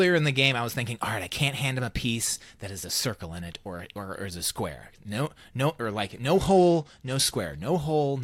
in the game, I was thinking, all right, I can't hand him a piece that is a circle in it or, or, or, is a square. No, no, or like no hole, no square, no hole,